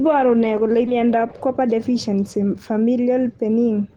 Iporu ne kole miondap Copper deficiency, familial benign?